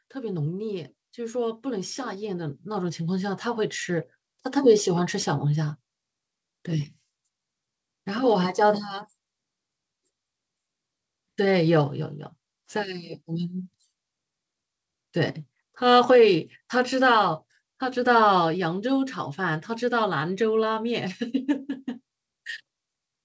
特别浓烈，就是说不能下咽的那种情况下，他会吃，他特别喜欢吃小龙虾，对，然后我还教他，对，有有有，在我们对，他会他知道他知道扬州炒饭，他知道兰州拉面。